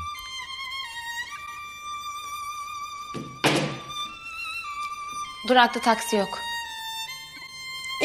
Durakta taksi yok.